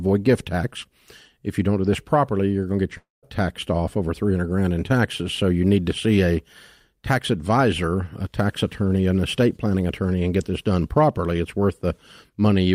avoid gift tax. If you don't do this properly, you're going to get your taxed off over 300 grand in taxes. So you need to see a tax advisor, a tax attorney, an estate planning attorney, and get this done properly. It's worth the money you